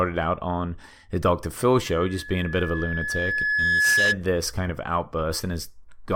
out on the Dr. Phil show just being a bit of a lunatic and said this kind of outburst and has